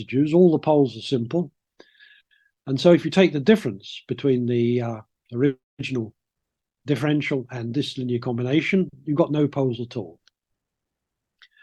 residues. All the poles are simple. And so if you take the difference between the uh, original differential and this linear combination, you've got no poles at all.